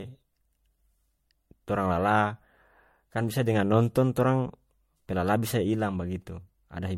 torang lalah kan bisa dengan nonton torang pe lalah bisa ilang bagitu ada